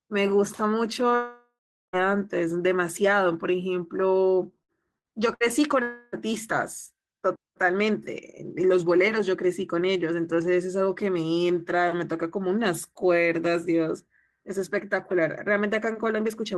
Me gusta mucho antes, demasiado. Por ejemplo, yo crecí con artistas, totalmente. Y los boleros, yo crecí con ellos. Entonces es algo que me entra, me toca como unas cuerdas, Dios. Es espectacular. Realmente acá en Colombia escuchamos